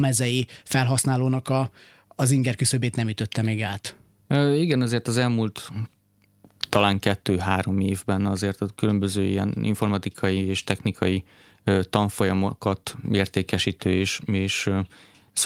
mezei felhasználónak a, az inger küszöbét nem ütötte még át. Ö, igen, azért az elmúlt talán kettő-három évben azért a különböző ilyen informatikai és technikai tanfolyamokat értékesítő és, és